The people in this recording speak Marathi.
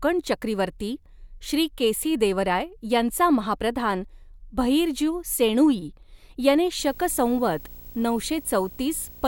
चक्रीवर्ती श्री केसिदेवराय यांचा महाप्रधान भइर्जु सेणुई याने शक संवत नऊशे चौतीस